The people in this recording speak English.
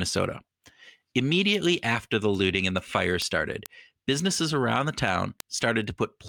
Minnesota. Immediately after the looting and the fire started, businesses around the town started to put